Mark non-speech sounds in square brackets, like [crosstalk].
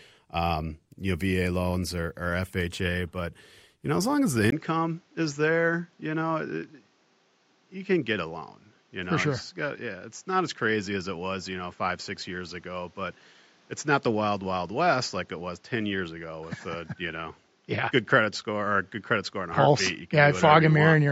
um, you know VA loans or, or, FHA, but you know as long as the income is there, you know it, you can get a loan. You know, sure. it's got, yeah, it's not as crazy as it was, you know, five six years ago, but it's not the wild wild west like it was ten years ago with the [laughs] you know yeah good credit score or good credit score and a heartbeat. You can yeah, fog and mirror and you're